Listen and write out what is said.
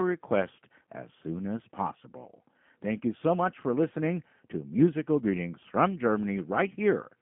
request as soon as possible. Thank you so much for listening to Musical Greetings from Germany right here